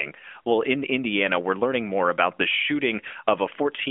Well, in Indiana, we're learning more about the shooting of a 14-year-old